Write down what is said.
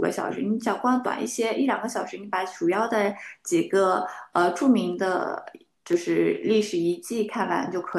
个小时；你想逛短一些，一两个小时，你把主要的几个呃著名的。就是历史遗迹看完就可